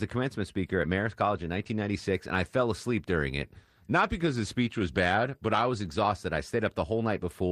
the commencement speaker at Marist College in 1996, and I fell asleep during it. Not because his speech was bad, but I was exhausted. I stayed up the whole night before